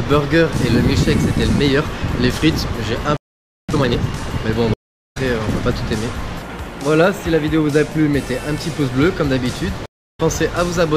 burger et le milkshake c'était le meilleur. Les frites, j'ai un peu moins aimé. Mais bon voilà, après euh, on peut pas tout aimer. Voilà, si la vidéo vous a plu, mettez un petit pouce bleu comme d'habitude. Pensez à vous abonner